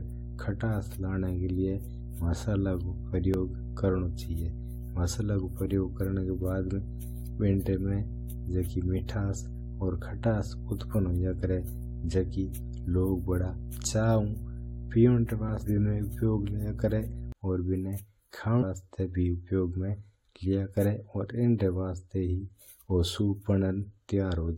खटास लावणा वास्ता इनम थोड़ो मसालो डलयो करहां। बिना लोग पीवण री वास्ता भी उपयोग लेवो